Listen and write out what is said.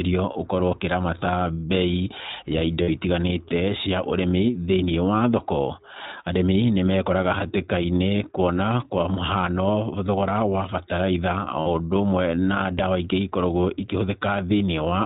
ũkorwo ũkĩramata mbei ya indo itiganĩte cia ũrĩmi thĩiniĩ wa thoko, arĩmi nĩ mekoraga hatĩka-inĩ kũona kwa mũhano, thogora wa bataraitha, o ũndũ ũmwe na ndawa ingĩ ikoragwo ikĩhũthĩka thĩiniĩ wa